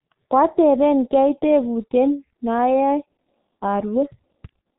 koateben gei tebutit noe ye arue